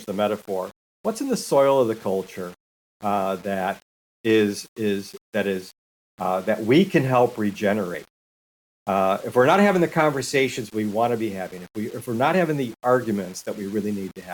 the metaphor? What's in the soil of the culture uh, that is is that is uh, that we can help regenerate? Uh, if we're not having the conversations we want to be having, if we if we're not having the arguments that we really need to have,